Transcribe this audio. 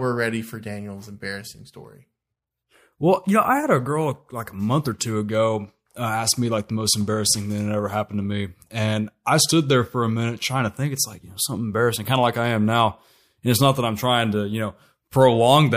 we're ready for Daniel's embarrassing story. Well, you know, I had a girl like a month or two ago uh, asked me like the most embarrassing thing that ever happened to me, and I stood there for a minute trying to think. It's like you know something embarrassing, kind of like I am now. And it's not that I'm trying to you know prolong